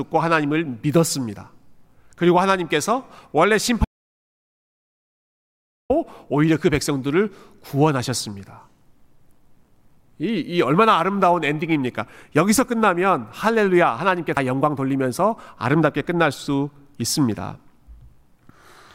듣고 하나님을 믿었습니다. 그리고 하나님께서 원래 심판하시려고 않고 오히려 그 백성들을 구원하셨습니다. 이, 이 얼마나 아름다운 엔딩입니까? 여기서 끝나면 할렐루야 하나님께 다 영광 돌리면서 아름답게 끝날 수 있습니다.